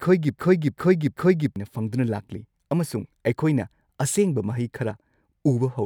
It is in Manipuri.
ꯅꯥꯏꯅ ꯐꯪꯗꯨꯅ ꯂꯥꯛꯂꯤ, ꯑꯃꯁꯨꯡ ꯑꯩꯈꯣꯏꯅ ꯑꯁꯦꯡꯕ ꯃꯍꯩ ꯈꯔ ꯎꯕ